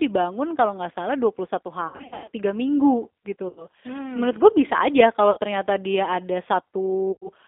dibangun kalau nggak salah 21 hari atau tiga minggu gitu hmm. menurut gua bisa aja kalau ternyata dia ada satu